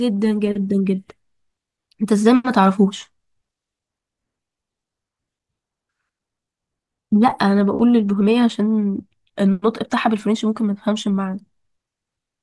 جدا جدا جدا انت ازاي ما تعرفوش لا انا بقول البوهيمية عشان النطق بتاعها بالفرنش ممكن ما تفهمش المعنى